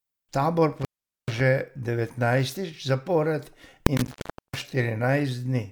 Tabor že devetnajstič zapored in štirinajst dni.